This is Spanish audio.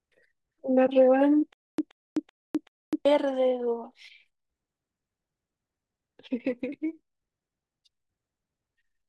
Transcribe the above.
La revancha perdedor.